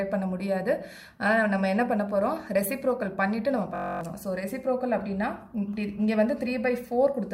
பண்ண முடியாது நம்ம என்ன பண்ண போரும் reciprocal பண்ணிட்டு நம்ம போரும் so reciprocal அப்படினா இங்கே வந்து 3 by 4